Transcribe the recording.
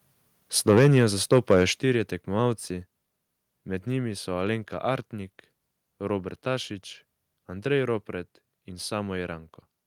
Slovenijo zastopajo štirje tekmovalci, med njimi so Alenka Artnik, Robert Tašič, Andrej Ropret in Samo Jeranko.